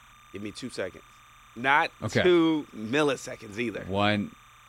Give me two seconds not okay. two milliseconds either. One,